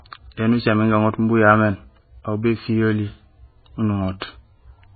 Ēni ucaméén gaŋoot umbi uyaméén, aw béfihoheli miin